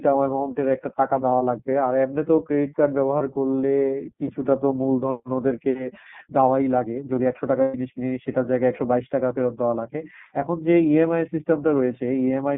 term অ্যামাউন্টের একটা টাকা দেওয়া লাগবে আর এমনিতেও ক্রেডিট কার্ড ব্যবহার করলে কিছুটা তো মূলধন ওদেরকে দেওয়াই লাগে যদি একশো টাকার জিনিস কিনি সেটার জায়গায় একশো বাইশ টাকা ফেরত দেওয়া লাগে এখন যে ইএমআই সিস্টেমটা রয়েছে ইএমআই